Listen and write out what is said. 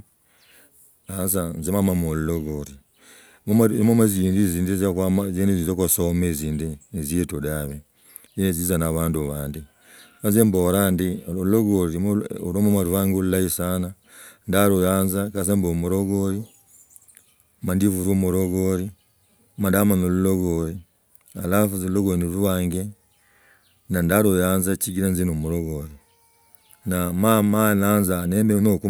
sasa ise nzomanga lulogori. Imoma tzindi inzi tziene izi ndie khwakhasomaa tzindi na zieti dabe yezizaa na abandu bandi kwe tzi mbora ndii olulogori na olulama lwanje lulahi sana ndatuyanza kaza mb omulogori mandibulwa murogoli mondaamanya lulogori halaru tza lulogori niluo bwanzi na ndaluyanza tzigila izi ndo mulogori na mama naanza niachbeho namlina